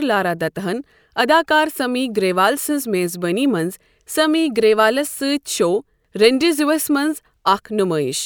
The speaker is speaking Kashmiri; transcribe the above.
لارا دتہ ہَن اداکار سمی گریوال سنٛز میزبٲنی منٛز سیمی گریوالَس سۭتۍ شو رینڈیزوسَس منٛز اکھ نُمٲیش۔